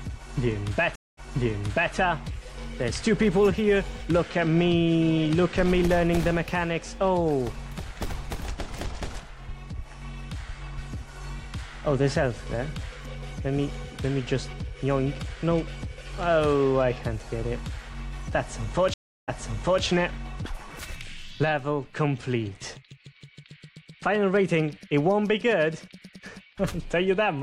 Doing better. There's two people here. Look at me. Look at me learning the mechanics. Oh. Oh, there's health there. Eh? Let me, let me just yoink. No. Oh, I can't get it. That's unfortunate. Level complete. Final rating, it won't be good. I'll tell you that